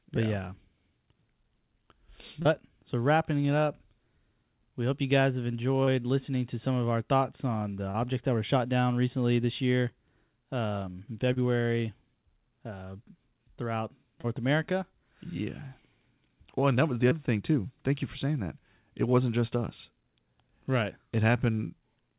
But yeah. yeah. But so wrapping it up, we hope you guys have enjoyed listening to some of our thoughts on the objects that were shot down recently this year, um, in February, uh, throughout North America. Yeah. Well, and that was the other thing too. Thank you for saying that. It wasn't just us. Right. It happened